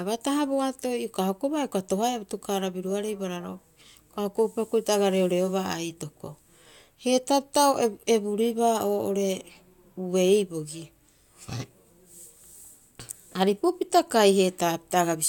abataha boatoi. Ioaka hokoba ioka tohaea bo tokaara biruarei bara'opi. Ioka hoko'upa ta aga reoreoba hioko'i aitoko. Heetaapita o eburibaa oo'ore uei bogi? Aripu pita kai heetaapita? Aga